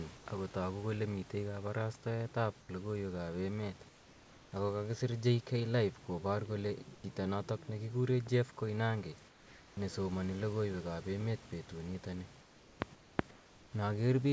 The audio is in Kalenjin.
ago tagu kole mi kaparastaet ap logoiweek ap emet ako kakisir JKLIVE kopar kole chito notok ne kikure Jeff Koinange nesomani logoiweek ap emeet petunitani. Inaker